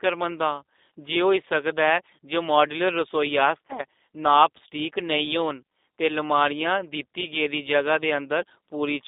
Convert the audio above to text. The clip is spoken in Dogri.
फिकरमंद आं जे होई सकदा ऐ जे माड्यूलर रसोई आस्तै नाप सटीक नेईं होन, ते लमारियां दित्ती गेदी जगह दे अंदर पूरी